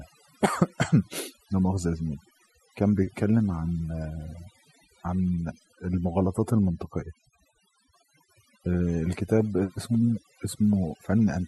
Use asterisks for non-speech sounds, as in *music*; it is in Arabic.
*clears throat* لا مؤاخذة يا زميلي كان بيتكلم عن آه، عن المغالطات المنطقية آه، الكتاب اسمه اسمه فن أن